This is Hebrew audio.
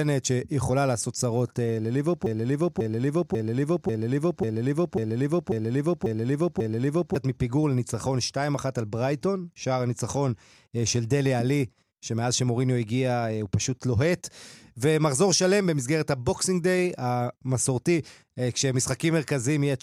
שיכולה לעשות צרות לליברפול. מפיגור לניצחון 2-1 על ברייטון, שער הניצחון אה, של דלי עלי, שמאז שמוריניו הגיע הוא פשוט לוהט. ומחזור שלם במסגרת הבוקסינג דיי המסורתי, כשמשחקים מרכזיים יהיה